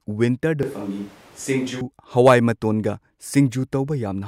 ꯋꯤꯟꯇꯔꯗ ꯐꯪꯉꯤ ꯁꯤꯡꯖꯨ ꯍꯋꯥꯏꯃꯇꯣꯟꯒ ꯁꯤꯡꯖꯨ ꯇꯧꯕ ꯌꯥꯝꯅ